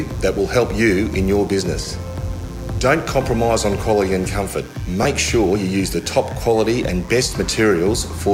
that will help you in your business. Don't compromise on quality and comfort. Make sure you use the top quality and best materials for